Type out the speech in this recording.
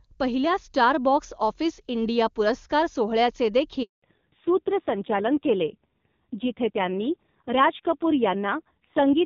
पहिल्या Star Box Office India पुरस्कार सोहळ्याचे देखील सूत्रसंचालन केले, जिथे त्यांनी राज कपूर यांना